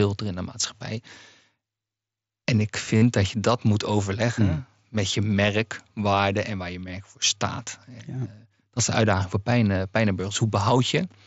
speelt er in de maatschappij? En ik vind dat je dat moet overleggen hmm. met je merkwaarde en waar je merk voor staat. Eh, dat is de uitdaging voor Pijn, Pijnenburgers. Hoe behoud je